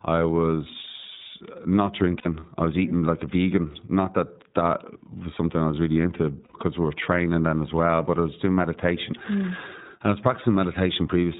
I was not drinking, I was eating mm. like a vegan, not that. That was something I was really into because we were training then as well, but I was doing meditation. Mm and I was practicing meditation previous